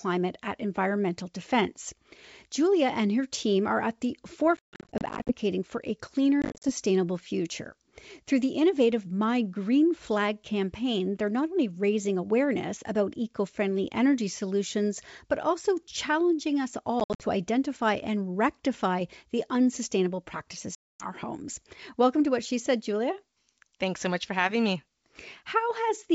Climate at Environmental Defence. Julia and her team are at the forefront of advocating for a cleaner, sustainable future. Through the innovative My Green Flag campaign, they're not only raising awareness about eco friendly energy solutions, but also challenging us all to identify and rectify the unsustainable practices homes. Welcome to What She Said, Julia. Thanks so much for having me. How has